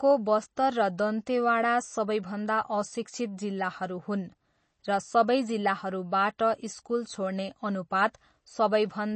बस्तर र दन्तेवाडा सबैभन्दा अशिक्षित जिल्लाहरू हुन् र सबै जिल्लाहरूबाट स्कुल छोड्ने अनुपात सबैभन्दा